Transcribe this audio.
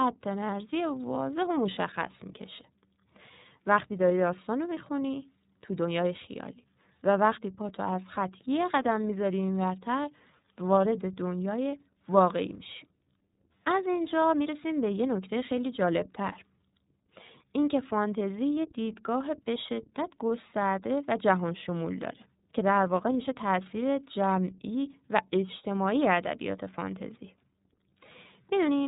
خط مرزی واضح و مشخص میکشه. وقتی داری داستان رو میخونی تو دنیای خیالی و وقتی پاتو از خط قدم میذاری ورتر وارد دنیای واقعی میشی. از اینجا میرسیم به یه نکته خیلی جالبتر اینکه فانتزی یه دیدگاه به شدت گسترده و جهان شمول داره که در واقع میشه تاثیر جمعی و اجتماعی ادبیات فانتزی میدونین